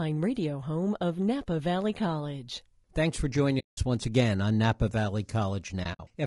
radio home of Napa Valley College. Thanks for joining us once again on Napa Valley College Now.